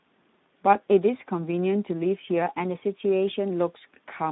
but it is convenient to live here and the situation looks calmer